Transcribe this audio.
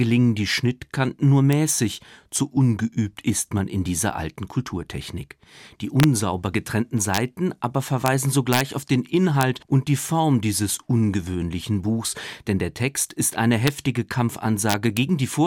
gelingen die Schnittkanten nur mäßig, zu ungeübt ist man in dieser alten Kulturtechnik. Die unsauber getrennten Seiten aber verweisen sogleich auf den Inhalt und die Form dieses ungewöhnlichen Buchs, denn der Text ist eine heftige Kampfansage gegen die